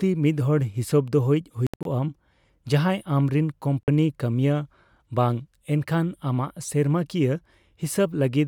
ᱡᱚᱫᱤ ᱢᱤᱫᱦᱚᱲ ᱦᱤᱥᱟᱹᱵ ᱫᱚᱦᱚᱭᱤᱡ ᱦᱩᱭ ᱠᱚᱜ ᱟᱢ, ᱡᱟᱦᱟᱸᱭ ᱟᱢ ᱨᱮᱱ ᱠᱳᱢᱯᱟᱱᱤ ᱠᱟᱹᱢᱤᱭᱟᱹ ᱵᱟᱝ, ᱮᱱᱠᱷᱟᱱ ᱟᱢᱟᱜ ᱥᱮᱨᱢᱟ ᱠᱤᱭᱟᱹ ᱦᱤᱥᱟᱹᱵ ᱞᱟᱹᱜᱤᱫ